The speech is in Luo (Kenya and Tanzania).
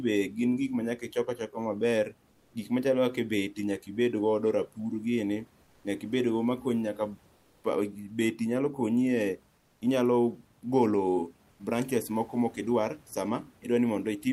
be gin gik manyaka ichok achoka maber, gik machalo kaka beti nyakibed godo, rapur gini nyakibed go manyalo konyi beti nyalo konyi eh inyalo golo branches moko mokidwar sama idwa ni mondo itim